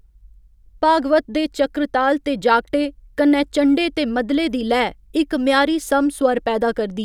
भागवत दे चक्रताल ते जागटे, कन्नै चण्डे ते मद्दले दी लैऽ इक म्यारी समस्वर पैदा करदी